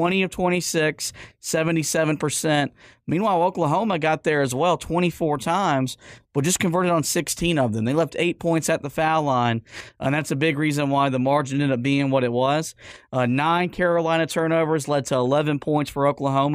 20 of 26, 77%. Meanwhile, Oklahoma got there as well 24 times, but just converted on 16 of them. They left eight points at the foul line, and that's a big reason why the margin ended up being what it was. Uh, nine Carolina turnovers led to 11 points for Oklahoma.